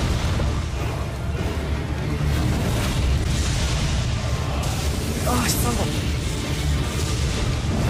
Ah, son of